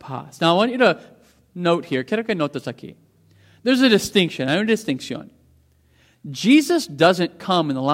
capaz. Now, I want you to note here, quiero que distinction. aquí. There's a distinction, hay una distinción. Jesus doesn't come in the